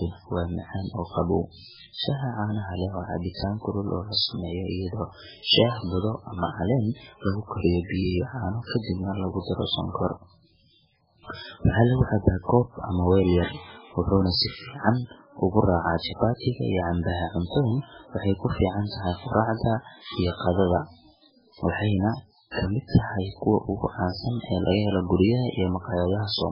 waa macaan oo qabow. Shaaha caanaha leh, waa cabitaan kulul oo la sameeyo iyadoo shaah budo ama caleen lagu kariyo biyo iyo caano, kadibna lagu daro sonkor. Waxaa lagu cabaa koob ama weel yar, wuxuuna si fiican ugu raacaa chapati ga iyo cambaha. Cuntadan waxay ku fiican tahay quraacda ama qadada, waxayna ka mid tahay kuwa ugu caansan ee laga helo guryaha iyo maqaayadaha